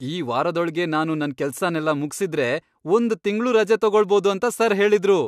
ಈ ವಾರದೊಳ್ಗೆ ನಾನು ನನ್ ಕೆಲ್ಸನೆಲ್ಲ ಮುಗ್ಸಿದ್ರೆ ಒಂದ್ ತಿಂಗ್ಳು ರಜೆ ತಗೋಳ್ಬೋದು ಅಂತ ಸರ್ ಹೇಳಿದ್ರು!